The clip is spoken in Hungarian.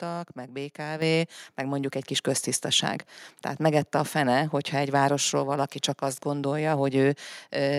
utak, meg BKV, meg mondjuk egy kis köztisztaság. Tehát megette a fene, hogyha egy városról valaki csak azt gondolja, hogy ő